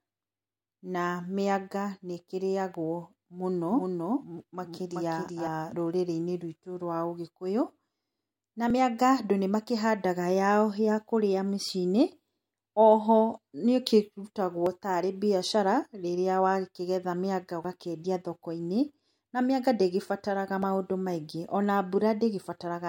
na mĩanga nĩ kĩrĩagwo mũno makĩria rũrĩ-inĩ rwitũ rwa ũgĩkũyũ na mĩanga andũ nĩ makĩhandaga yao yakũrĩa mĩciinĩ. Oho nĩkĩrĩmagwo ta ya mbiacara rĩrĩa wakĩgetha mĩanga ũgakĩendia thoko -inĩ na mĩanga ndĩgĩbataraga maũndũ maingĩ ona mbura ndĩgĩbataraga